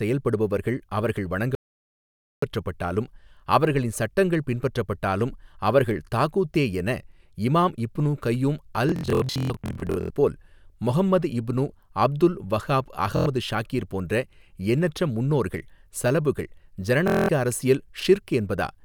செயல்படுவர்கள் அவர்கள் வணங்கப்பட்டாலும் பின்பற்றப்பட்டாலும் அவர்களின் சட்டங்கள் பின்பற்றப்பட்டாலும் அவர்கள் தாகூத்தே என இமாம் இப்னு கய்யூம் அல் ஜவ்ஜியா குறிப்பிடுவது போல் Muhammad ibn Abdul Wahhab Ahmad Shakir போன்ற எண்ணற்ற முன்னோர்கள் ஸலபுகள் ஜனநாயக அரசியல் ஷிர்க் என்பதா